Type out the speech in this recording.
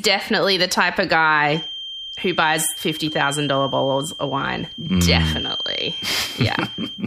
definitely the type of guy who buys $50,000 bottles of wine. Mm. Definitely. Yeah.